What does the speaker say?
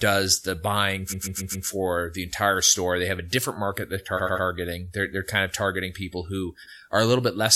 does the buying for the entire store. They have a different market they're targeting. They're, they're kind of targeting people who are a little bit less